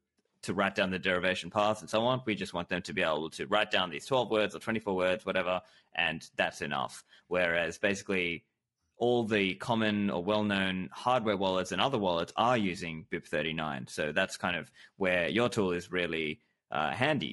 to write down the derivation paths and so on. We just want them to be able to write down these 12 words or 24 words, whatever, and that's enough. Whereas basically all the common or well-known hardware wallets and other wallets are using BIP39. So that's kind of where your tool is really uh, handy.